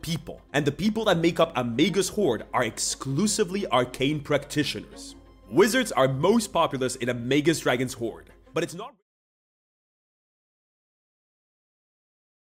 people, and the people that make up a Magus horde are exclusively arcane practitioners. Wizards are most populous in a Magus dragon's horde, but it's not rare to see lore bards among their ranks and even a rare city druid. You